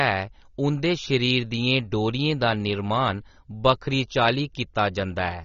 ऐ, उंʼदे शरीर दियें डोरियें दा निरमान बक्खरी चाल्ली कीता जंदा ऐ।